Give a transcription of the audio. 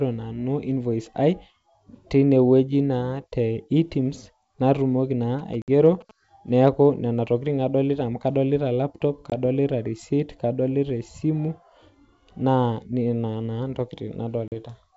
invoice ino amuu kadolita esimu nadoolta laptop neeku ina siai naloito dukuya tene